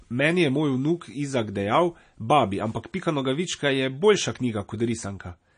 Meni je moj vnuk Izak dejal: 'Babi, ampak Pika Nogavička je boljša knjiga kot risanka'.